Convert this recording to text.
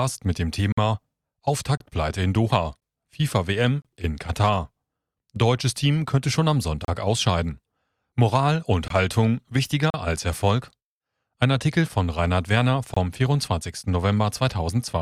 mit dem Thema Auftaktpleite in Doha, FIFA WM in Katar. Deutsches Team könnte schon am Sonntag ausscheiden. Moral und Haltung wichtiger als Erfolg? Ein Artikel von Reinhard Werner vom 24. November 2022.